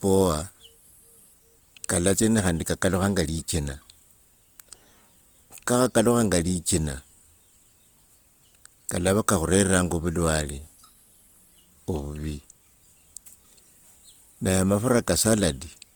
kakhapoa, kalatsi khandi kakalukha anga lijina. Nikakhakalukha anga lijina kalava kakhureranga ovulwale, ovuvi. Naa amafura ka salati